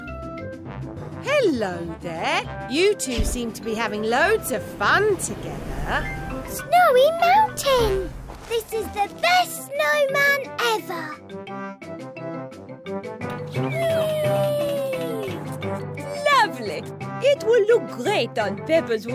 Hello there. You two seem to be having loads of fun together. Snowy Mountain. It will look great on Peppa's